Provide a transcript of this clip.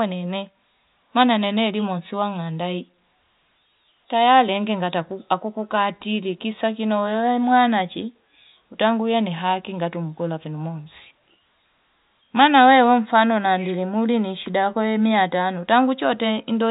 nene. Mwana nene li monsi wanganda hii. Ta yale ngengata kukukati. Rikisa kino wewe mwanaji. Utangu wea ni haki ngatu mkula fenu monsi. Mwana wea wemfano nandilimuli nishida koe miataanu. Utanguchote indonya